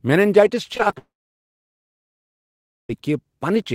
meningitis چھِ اَکھ کَمرٕکہ پَنہٕ چہ